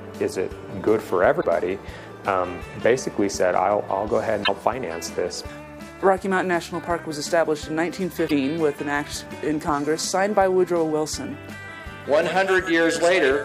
is it good for everybody, um, basically said, I'll, I'll go ahead help finance this. Rocky Mountain National Park was established in 1915 with an act in Congress signed by Woodrow Wilson. 100 years later,